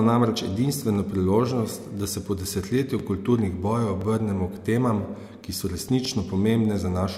namreč edinstveno priložnost, da se po desetletju kulturnih bojev obrnemo k temam, ki so resnično pomembne za našo